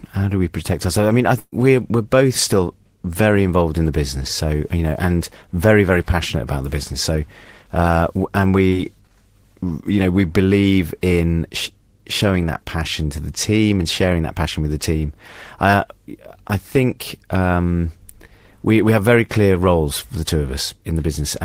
how do we protect ourselves? I mean, I think we're we're both still very involved in the business, so you know, and very very passionate about the business. So, uh, and we, you know, we believe in sh- showing that passion to the team and sharing that passion with the team. Uh, I think um, we, we have very clear roles for the two of us in the business, and